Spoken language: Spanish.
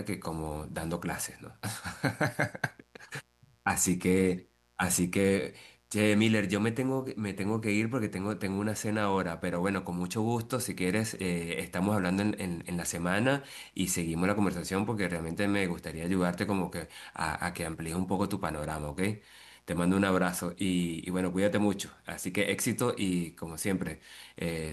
que como dando clases, ¿no? Así que, así que, che, Miller, yo me tengo, que- me tengo que ir porque tengo, tengo una cena ahora, pero bueno, con mucho gusto, si quieres, eh, estamos hablando en, en- en la semana y seguimos la conversación porque realmente me gustaría ayudarte como que a, a que amplíes un poco tu panorama, ¿ok? Te mando un abrazo y, y bueno, cuídate mucho. Así que éxito y como siempre, eh,